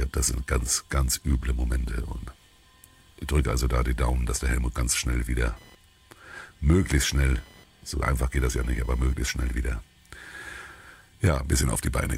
das sind ganz, ganz üble Momente. Und ich drücke also da die Daumen, dass der Helmut ganz schnell wieder, möglichst schnell, so einfach geht das ja nicht, aber möglichst schnell wieder, ja, ein bisschen auf die Beine